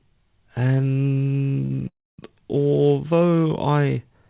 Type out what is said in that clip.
and although I